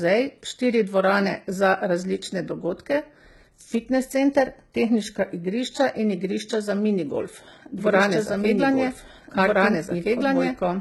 muzej, štiri dvorane za različne dogodke, fitnes center, teniška igrišča in igrišča za minigolf, dvorane za kegljanje, karting in odbojko.